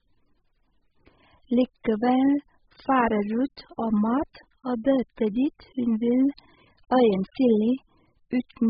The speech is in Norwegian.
Likevel farer rot og mat og bøtter dit hun vil, øyensynlig uten